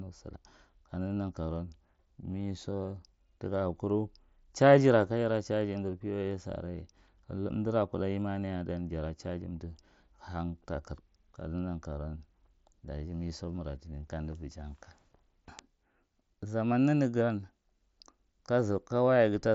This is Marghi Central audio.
mu salaka ka nago nakaroan, miso taka, kuru charge ra kaja ra chargin ga amdar pos aran ye, amdara kuɗa taka imani aran jara charge amda hang takir. Ka naga nakwan miso miradachin kamda viji hanka. Zaman nanasagan, ka waya gata